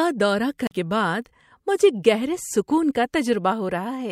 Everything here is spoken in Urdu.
دورہ کرنے کے بعد مجھے گہرے سکون کا تجربہ ہو رہا ہے۔